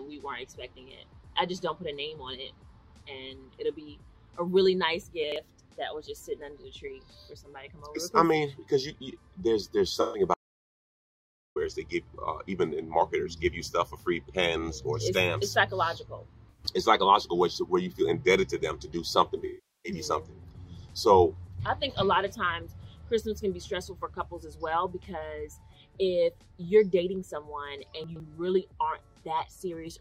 we weren't expecting it. I just don't put a name on it and it'll be a really nice gift that was just sitting under the tree for somebody to come over. I mean, because you, you, there's there's something about whereas they give uh, even marketers give you stuff for free, pens or it's, stamps. It's psychological. It's psychological, which where you feel indebted to them to do something mm -hmm. you mm-hmm. something. So I think a lot of times Christmas can be stressful for couples as well because if you're dating someone and you really aren't that serious